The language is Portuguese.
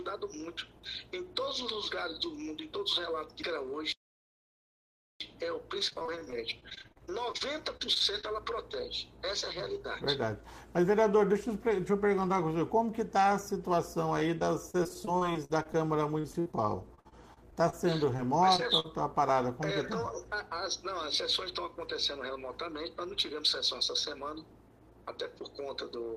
ajudado muito. Em todos os lugares do mundo, em todos os relatos que era hoje, é o principal remédio. 90% ela protege. Essa é a realidade. Verdade. Mas, vereador, deixa eu, deixa eu perguntar com você. Como que está a situação aí das sessões da Câmara Municipal? Está sendo remota ou está parada? Como é, que tá? não, as, não, as sessões estão acontecendo remotamente. Nós não tivemos sessão essa semana até por conta do,